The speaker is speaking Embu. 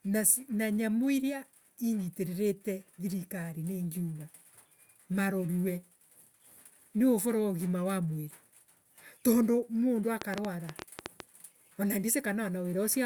Na nyamu iria initiririte thirikari ningiuga maroru. Ni uvoro wa ugima wa mwiri tondu mundu akarwara ana indici kana wana wira uao